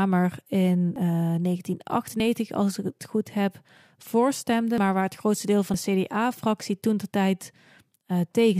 Kamer in 1998, eh, als ik het goed heb, voorstemde, maar waar het grootste deel van de CDA-fractie toen de tijd eh,